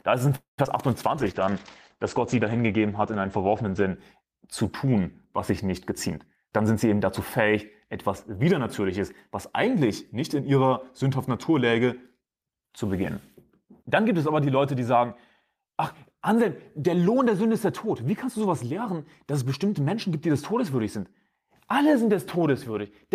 Da ist es in Vers 28 dann, dass Gott sie dahin gegeben hat, in einen verworfenen Sinn zu tun, was sich nicht geziemt. Dann sind sie eben dazu fähig, etwas Widernatürliches, was eigentlich nicht in ihrer sündhaften Natur läge, zu begehen. Dann gibt es aber die Leute, die sagen, ach, Anselm, der Lohn der Sünde ist der Tod. Wie kannst du sowas lehren, dass es bestimmte Menschen gibt, die des Todes würdig sind? Alle sind des Todes würdig.